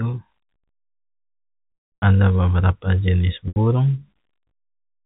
ada beberapa jenis burung